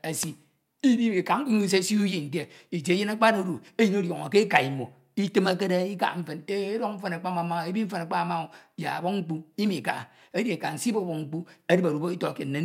esii. Eka oro inyañ isesii uyi nte itieke eyun ekpededu eyin odiọñọ ke eka imo, itemekede ikaha mfan eron mfan akpamama, ebid akpamama yak ọboñ mkpu imikaha, edi eka nsie ibọbọñ mkpu edibede ubọk itọk kied nnan